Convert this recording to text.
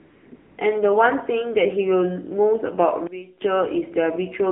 and the one thing that he will most about Rachel is their ritual